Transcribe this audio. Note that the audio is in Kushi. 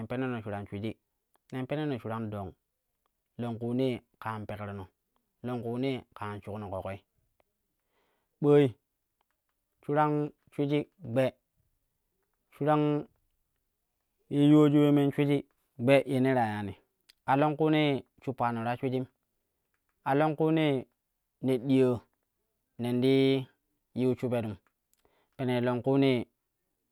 peneno shuraj shuiji nen peneno shuran dong longkunee ka an pekrono, longkunee ka an shukno ƙoƙoi. ɓooi shuran shuiji gbe shuran ye yuwaju ule nen shuiji gbe ye ne ta yani a longkunee shuppano ta shuijim a longkunee ne ɗiya nen ti yiu shuɓetum, penei longkuunee